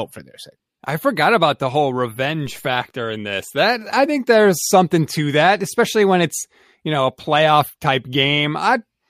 for their sake. I forgot about the whole revenge factor in this. That I think there's something to that, especially when it's you know a playoff type game. I